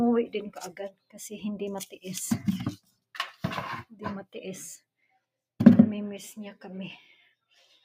Umuwi din kaagad. Kasi hindi matiis. Hindi matiis. Namimiss niya kami.